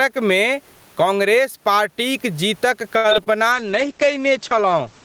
कांग्रेस पार्टीक जीतक कल्पना नहि कयने छलहुँ।